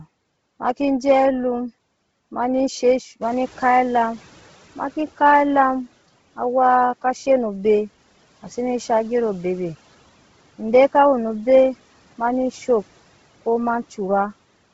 make je alum mane shesu mane kap elam make kap elum awaa ka she no obe ma se ne shaŋ ageran obe be inde ka we no obe make shap koma cura